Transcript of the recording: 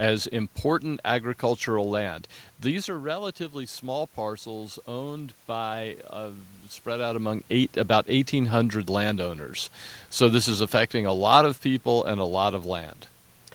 as important agricultural land. These are relatively small parcels owned by, uh, spread out among eight, about 1,800 landowners. So this is affecting a lot of people and a lot of land.